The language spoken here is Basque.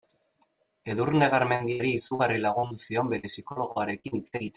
Edurne Garmendiari izugarri lagundu zion bere psikologoarekin hitz